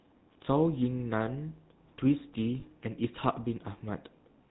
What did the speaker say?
Zhou Ying NAN Twisstii and Ishak Bin Ahmad